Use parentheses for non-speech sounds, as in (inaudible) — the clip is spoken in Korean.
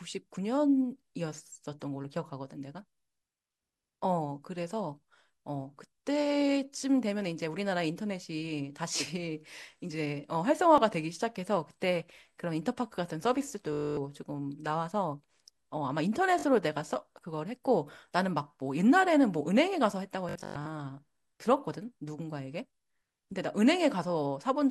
1999년이었었던 걸로 기억하거든, 내가. 어, 그래서, 어, 그때쯤 되면 이제 우리나라 인터넷이 다시 (laughs) 이제, 어, 활성화가 되기 시작해서 그때 그런 인터파크 같은 서비스도 조금 나와서, 어, 아마 인터넷으로 내가 써, 그걸 했고, 나는 막 뭐, 옛날에는 뭐 은행에 가서 했다고 했잖아. 들었거든? 누군가에게. 근데 나 은행에 가서 사본